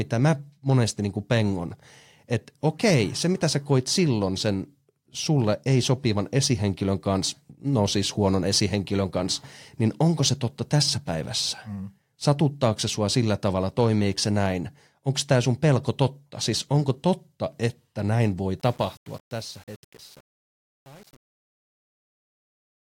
mitä mä monesti niin kuin pengon. Että okei, se mitä sä koit silloin sen sulle ei sopivan esihenkilön kanssa, no siis huonon esihenkilön kanssa, niin onko se totta tässä päivässä? Mm Satuttaako se sua sillä tavalla, toimiiko se näin? Onko tämä sun pelko totta? Siis onko totta, että näin voi tapahtua tässä hetkessä? Tai sitten, kuinka todennäköistä